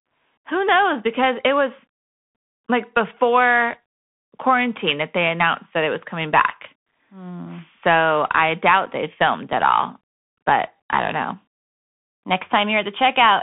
Who knows? Because it was like before quarantine that they announced that it was coming back. Mm. So I doubt they filmed at all, but I don't know. Next time you're at the checkout